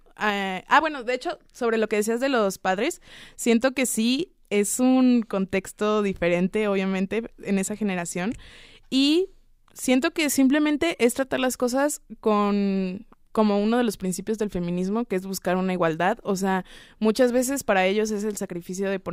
Eh, ah, bueno, de hecho, sobre lo que decías de los padres, siento que sí es un contexto diferente, obviamente, en esa generación. Y siento que simplemente es tratar las cosas con como uno de los principios del feminismo, que es buscar una igualdad. O sea, muchas veces para ellos es el sacrificio de poner